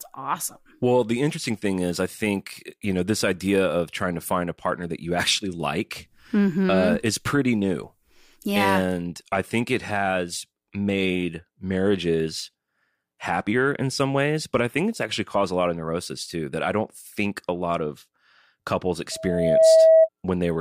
is awesome. Well, the interesting thing is, I think you know this idea of trying to find a partner that you actually like mm-hmm. uh, is pretty new. Yeah. And I think it has made marriages happier in some ways, but I think it's actually caused a lot of neurosis too that I don't think a lot of couples experienced when they